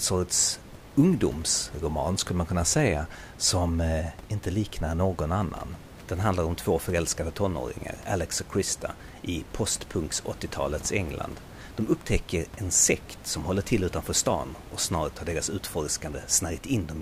sorts ungdomsroman skulle man kunna säga, som eh, inte liknar någon annan. Den handlar om två förälskade tonåringar, Alex och Krista, i postpunks 80-talets England. De upptäcker en sekt som håller till utanför stan och snart har deras utforskande snärjt in dem